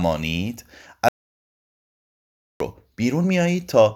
امانید از مترو بیرون میایید تا